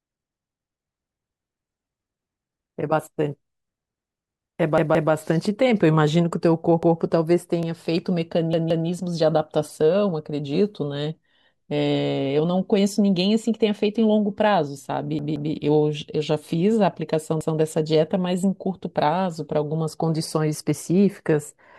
É bastante. É bastante tempo. Eu imagino que o teu corpo talvez tenha feito mecanismos de adaptação, acredito, né? É, eu não conheço ninguém assim que tenha feito em longo prazo, sabe? Eu, j- eu já fiz a aplicação dessa dieta, mas em curto prazo, para algumas condições específicas.